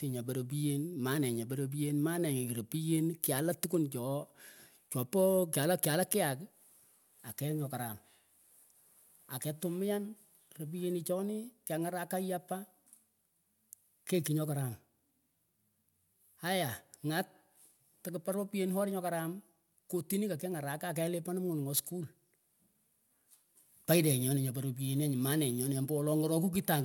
nyopoh ropien maanengih nyopoh ropiuen maanenyih ropien maanenyih ropien kyala kuak akeyh nyoh karam aketumian ropienih chonih keh ngarakan yapah keychih nyokapram nyah nyat tekupah ropien horr nyoh karam kotinih kekingarakah kelipan moningho skull faidaenyih nyonah nyopoh ropienenyuh maanenyih nyinih ombo wolo ngorokuh kitangah